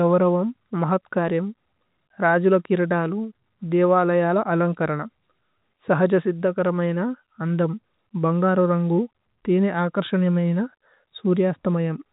ഗവരവമ് മഹത്കര്യമ് രജുല। കിരദലു ദേവലയല അലന്കരന സഹജ। സിദ്ധകരമേന അന്ദമ് ഭന്ഗരു രന്ഗു തേനേ। അകര്സന്യമേന സുര്യസ്തമയമ്।